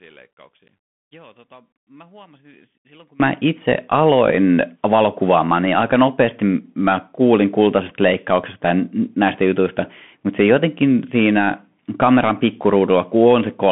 leikkauksiin. Joo, tota, mä huomasin silloin, kun mä itse aloin valokuvaamaan, niin aika nopeasti mä kuulin kultaisesta leikkauksesta ja näistä jutuista, mutta se jotenkin siinä kameran pikkuruudulla, kun on se